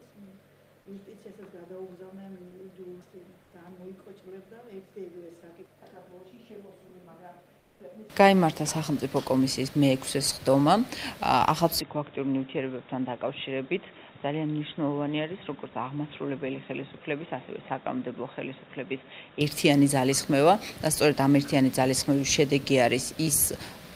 ინსტიციასაც გადაუგზავნა იმ იდუმში ძალიან მოიკოჭლებდა ერთ-ერთი საკითხი საქართველოს შემოსული გაიმართა სახელმწიფო კომისიის მე-6-ე სხდომა ახალციკო აქტიურ ნიუტრიერებთან დაკავშირებით. ძალიან მნიშვნელოვანი არის როგორც აღმასრულებელი ხელისუფლების, ასევე საკანონმდებლო ხელისუფლების ერთიანი ძალისხმევა და სწორედ ამ ერთიანი ძალისხმევის შედეგი არის ის